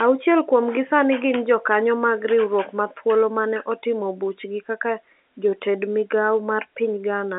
Auchiel kuom gi sani gin jokanyo mag riwruok mathuolo mane otimo buchgi kaka joted migawo mar piny Ghana